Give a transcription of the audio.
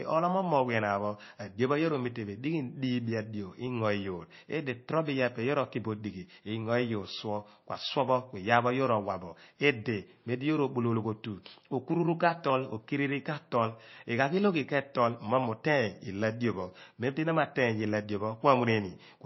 oolom omogh we enaan pho mo adio pho yoor omite bo edighi diibi adio inyo iyoor podi torobo iyaar efe yoor r'oki bo odighi pho inyo inyoor suo ku asuo pho ku iyaar pho yoor r'owa bo idi mem lo yoor obula ologhiotu okururu ka/tol okiriri ka/tol ighagh iloghi ke/tol mo mi iiteeny ilo adio pho mem di na ma teeny ilo adio pho ku na amuneni ku